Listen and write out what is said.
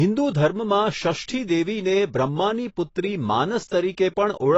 હિન્દુ ધર્મમાં, ષષ્ઠી દેવીને બ્રહ્માની પુત્રી માનસ તરીકે પણ